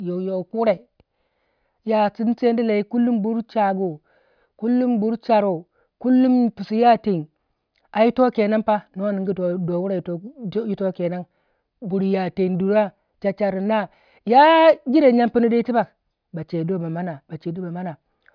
yoh kure. ya sindi sendi lei bur chagu bur charu pusu ya yeng a yitoh bur ya teng du dah char charu na yi jire nyan puna tubak bache do ba mana bache do ba mana bache